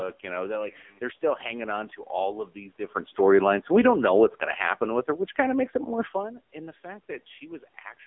look you know they're like mm. they're still hanging on to all of these different storylines so we don't know what's going to happen with her which kind of makes it more fun and the fact that she was actually